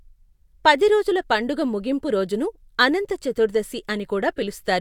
పది రోజుల పండుగ ముగింపు రోజును అనంత చతుర్దశి అని కూడా పిలుస్తారు.